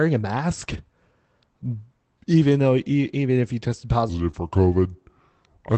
a mask, even though even if you tested positive for COVID, I think